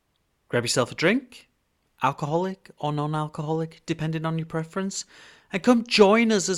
grab yourself a drink, alcoholic or non alcoholic, depending on your preference, and come join us as